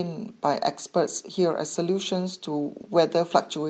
by experts here as solutions to weather fluctuations